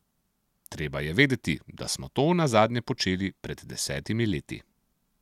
Treba je vedeti, da smo to nazadnje počeli pred desetimi leti.